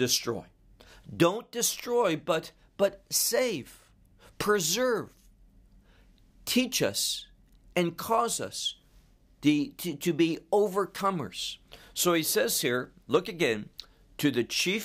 destroy. Don't destroy, but, but save preserve, teach us, and cause us the, to, to be overcomers. So he says here, look again, to the chief